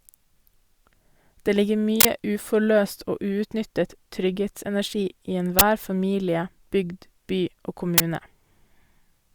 Det ligger mye uforløst og uutnyttet trygghetsenergi i enhver familie, bygd, by og kommune.